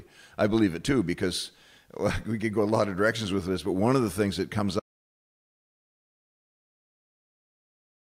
I believe it too, because we could go a lot of directions with this, but one of the things that comes